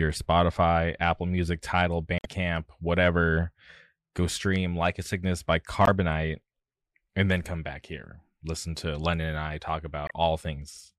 your Spotify, Apple Music, Tidal, Bandcamp, whatever. Go stream Like a Sickness by Carbonite and then come back here. Listen to Lennon and I talk about all things.